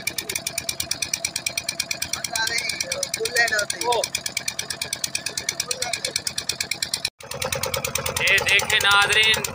Oh. देखे Nadreen